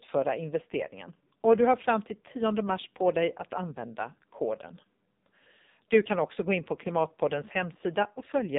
slutföra investeringen och du har fram till 10 mars på dig att använda koden. Du kan också gå in på Klimatpoddens hemsida och följa